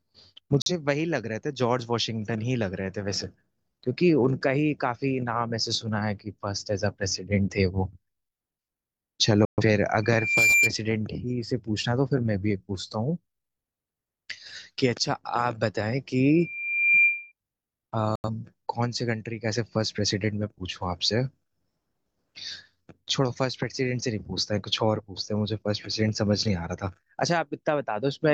मुझे वही लग रहे थे जॉर्ज वॉशिंगटन ही लग रहे थे वैसे क्योंकि उनका ही काफी नाम ऐसे सुना है कि फर्स्ट एज अ प्रेसिडेंट थे वो चलो फिर अगर फर्स्ट प्रेसिडेंट ही से पूछना तो फिर मैं भी एक पूछता हूँ कि अच्छा आप बताएं कि अम, कौन से कंट्री का ऐसे फर्स्ट प्रेसिडेंट मैं पूछूं आपसे छोड़ो फर्स्ट प्रेसिडेंट से नहीं पूछते हैं कुछ और पूछते हैं मुझे फर्स्ट प्रेसिडेंट समझ नहीं आ रहा था अच्छा आप इतना बता दो उसमें